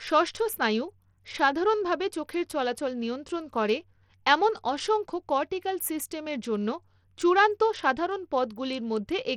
ষষ্ঠ স্নায়ু সাধারণভাবে চোখের চলাচল নিয়ন্ত্রণ করে এমন অসংখ্য কর্টিকাল সিস্টেমের জন্য চূড়ান্ত সাধারণ পথগুলির মধ্যে